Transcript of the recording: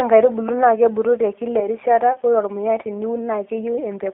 inkaitubulu NAA kebulu tekila erishata, ore ormuya tiniun NAA keyieu empeku